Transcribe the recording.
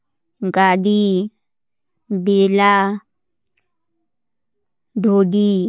ଗାଧୀ, ବେଲା, ଧୋଧୀ,